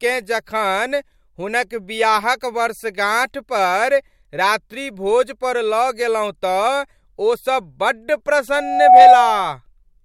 जखन हुनक बियाहक वर्षगांठ पर रात्रिभोज पर लऽ गेलहुँ तँ ओसब बड्ड प्रसन्न भेलाह।